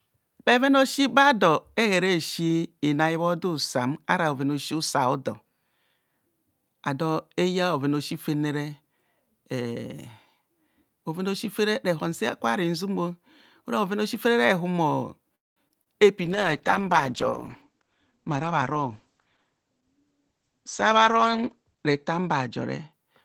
Bheven a'osi bado ehere esi inai bha odo usa ara bhoven a'osi usa odo a do eya bhoven a'osi fene eh bhoven a'osi fere humo epina retor ambajo mmahara bha ro, sa bha ro retor am bajore